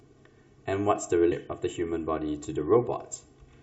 and what's the relationship of the human body to the robot